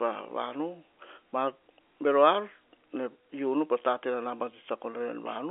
pa vanu. Ma bero ar, nene unu na nabana tsetsako nor en vanu